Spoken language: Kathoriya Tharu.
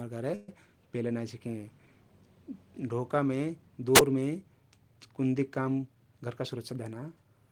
घरे पेले नाई सिकें । ढोकामे दोरमे कुन्दीक काम घरका सुरक्षा देहना